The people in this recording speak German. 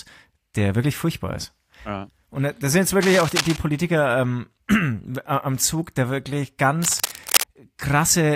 der wirklich furchtbar ist. Ja. Und da sind jetzt wirklich auch die, die Politiker ähm, am Zug, der wirklich ganz krasse